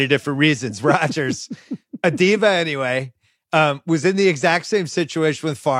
different reasons. Rodgers, a diva anyway, um, was in the exact same situation with Favre,